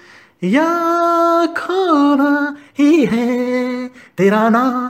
या खोना ही है तेरा ना